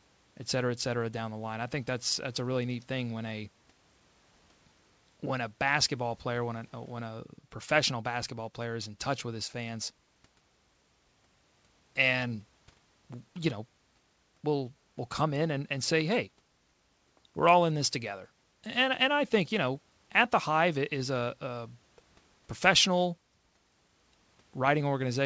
et cetera, et cetera, down the line. I think that's that's a really neat thing when a when a basketball player, when a when a professional basketball player is in touch with his fans and you know we'll we'll come in and, and say hey we're all in this together and and i think you know at the hive it is a, a professional writing organization